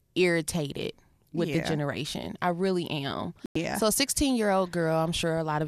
irritated with yeah. the generation. I really am. Yeah. So 16 year old girl, I'm sure a lot of